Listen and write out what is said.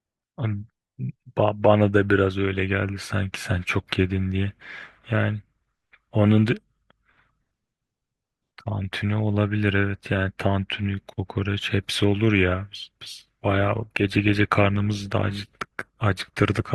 ba- bana da biraz öyle geldi sanki sen çok yedin diye. Yani Onun da- tantuni olabilir evet yani tantuni, kokoreç hepsi olur ya. Biz, biz bayağı gece gece karnımızı da acıktık, acıktırdık